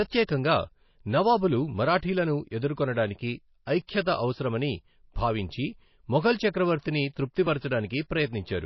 ప్రత్యేకంగా నవాబులు మరాఠీలను ఎదుర్కొనడానికి ఐఖ్యత అవసరమని భావించి మొఘల్ చక్రవర్తిని తృప్తిపరచడానికి ప్రయత్నించారు.